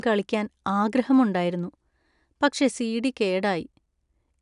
കളിക്കാൻ ആഗ്രഹമുണ്ടായിരുന്നു, പക്ഷേ സി.ഡി. കേടായി.